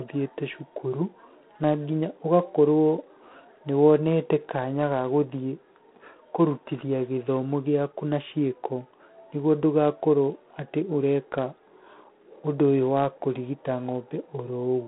ũthiĩte cukuru na nginya ũgakorwo nĩ wonete kanya ga gũthiĩ kũrutithia gĩthomo gĩaku na ciĩko, nĩguo ndũgakorwo atĩ ũreka ũndũ wa kũrigita ng'ombe oro